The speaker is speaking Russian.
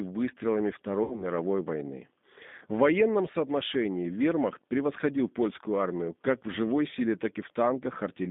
выстрелами Второй мировой войны. В военном соотношении вермахт превосходил польскую армию как в живой силе, так и в танках, артиллерии